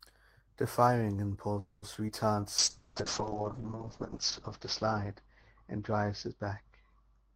The firing impulse retards the forward movement of the slide and drives it back.